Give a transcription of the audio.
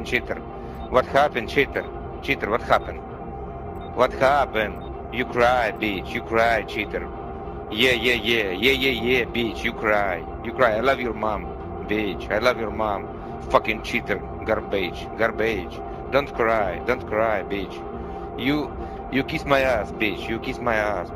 cheater? What happened, cheater? Cheater, what happened? What happened? You cry, bitch, you cry, cheater. Yeah, yeah, yeah, yeah, yeah, yeah, bitch, you cry. You cry, I love your mom, bitch, I love your mom. Fucking cheater, garbage, garbage. Don't cry, don't cry, bitch. You, you kiss my ass, bitch, you kiss my ass,